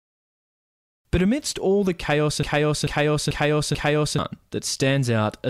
But amidst all the chaos and town that stands out as